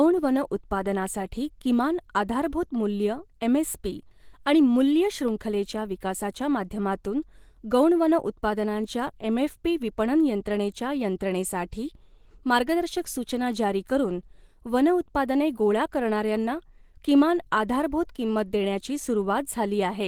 गौण वन उत्पादनासाठी किमान आधारभूत मूल्य एमएसपी आणि मूल्य शृंखलेच्या विकासाच्या माध्यमातून गौण वन उत्पादनांच्या एमएफपी विपणन यंत्रणेच्या यंत्रणेसाठी मार्गदर्शक सूचना जारी करून वन उत्पादने गोळा करणार्यांना किमान आधारभूत किंमत देण्याची सुरूवात झाली आहे.